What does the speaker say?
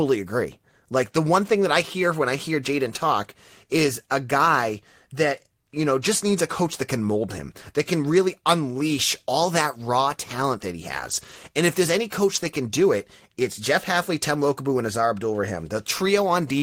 agree. Like the one thing that I hear when I hear Jaiden talk is a guy that you know, just needs a coach that can mold him, that can really unleash all that raw talent that he has. And if there's any coach that can do it, it's Jeff Hafley, Tem Lukabu, and Aazaar Abdul Rahim. The trio on